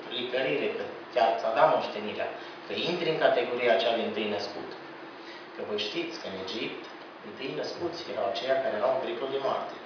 licărire, că chiar ți-a dat moștenirea, că intri în categoria cea de întâi născut. Că voi știți că în Egipt, întâi născuți erau aceia care erau în pericol de moarte.